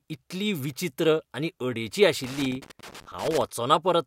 इतली विचित्र आनी अडेची आशिल्ली! हांव वच्चों ना परत